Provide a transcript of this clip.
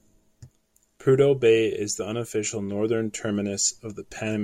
Prudhoe Bay is the unofficial northern terminus of the Pan-American